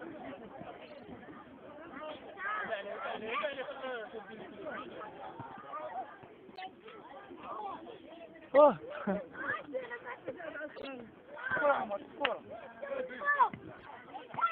Oh.